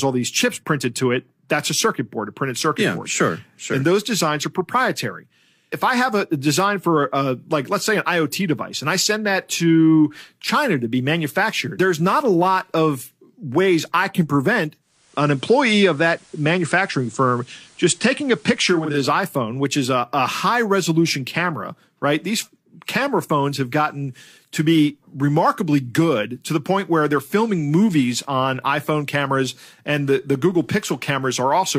all these chips printed to it, that's a circuit board, a printed circuit yeah, board. Sure, sure. And those designs are proprietary if I have a design for a, like let's say an IoT device and I send that to China to be manufactured, there's not a lot of ways I can prevent an employee of that manufacturing firm just taking a picture with his iPhone, which is a, a high resolution camera, right? These camera phones have gotten to be remarkably good to the point where they're filming movies on iPhone cameras, and the, the Google Pixel cameras are also